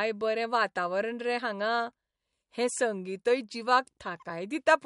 बरें वातावरण रे हांगां, हें संगीतय जिवाक थाकाय दिता